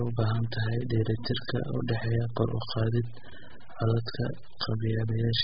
u baahan tahay dheellitirka u dhexeeya kor u qaadida codadka ka qaybgalayaasha